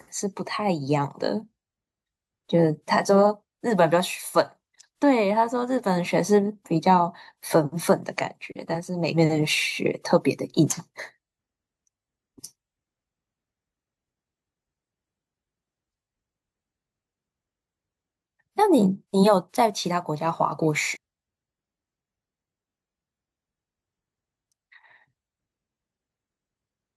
是不太一样的，就是他说日本比较粉，对，他说日本的雪是比较粉粉的感觉，但是美边的雪特别的硬。那你你有在其他国家滑过雪？